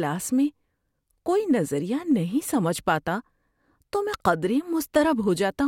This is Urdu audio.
کلاس میں کوئی نظریہ نہیں سمجھ پاتا تو میں قدرے مضطرب ہو جاتا